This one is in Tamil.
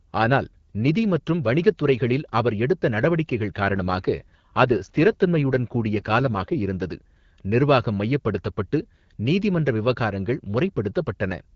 ஆனால் நிதி மற்றும் வணிகத் துறைகளில் அவர் எடுத்த நடவடிக்கைகள் காரணமாக, அது ஸ்திரத்தன்மையுடன் கூடிய காலமாக இருந்தது, நிர்வாகம் மையப்படுத்தப்பட்டு நீதிமன்ற விவகாரங்கள் முறைப்படுத்தப்பட்டன.